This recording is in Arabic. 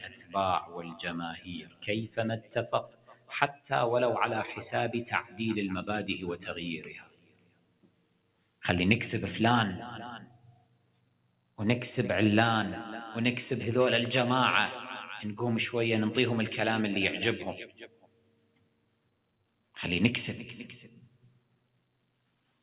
الأتباع والجماهير كيفما اتفق حتى ولو على حساب تعديل المبادئ وتغييرها خلي نكسب فلان ونكسب علان ونكسب هذول الجماعة نقوم شوية ننطيهم الكلام اللي يعجبهم خلي نكسب